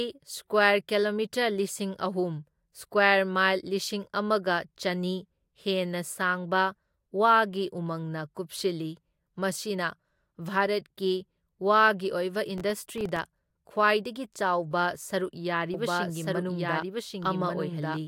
Square kilometre ꯂꯤꯁꯤꯡ ꯑꯍꯨꯝ, square mile ꯂꯤꯁꯤꯡ ꯑꯃꯒ ꯆꯟꯅꯤ ꯍꯦꯟꯅ ꯁꯥꯡꯕ ꯋꯥꯒꯤ ꯎꯃꯪꯅ ꯀꯨꯞꯁꯤꯜꯂꯤ, ꯃꯁꯤꯅ ꯚꯥꯔꯠꯀꯤ ꯋꯥꯒꯤ ꯑꯣꯏꯕ ꯏꯟꯗꯁꯇ꯭ꯔꯤꯗ ꯈ꯭ꯋꯥꯏꯗꯒꯤ ꯆꯥꯎꯕ ꯁꯔꯨꯛ ꯌꯥꯔꯤꯕꯁꯤꯡꯒꯤ ꯃꯅꯨꯡꯗ ꯑꯃ ꯑꯣꯏꯍꯜꯂꯤ꯫